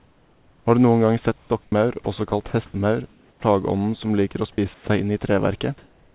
Har du noen gang sett stokkmaur, også kalt hestemaur, plageånden som liker å spise seg inn i treverket?